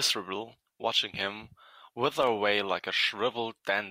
miserable watching him wither away like a shriveled dandelion.